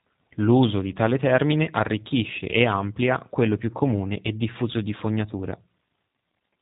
L'uso di tale termine arricchisce e amplia quello più comune e diffuso di fognatura.